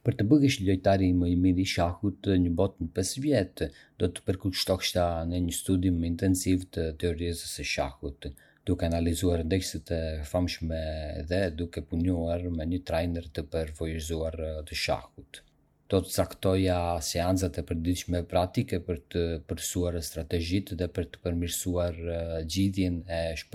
Për të bëhesh lojtari më i mirë i shahut në botë në pesë vjet, do të përkushtohesha në një studim intensiv të teorisë së shahut, duke analizuar ndeshje të famshme dhe duke punuar me një trajner të përvojësuar të shahut. Do të caktoja seanca të përditshme praktike për të përsosur strategjitë dhe për të përmirësuar zgjidhjen e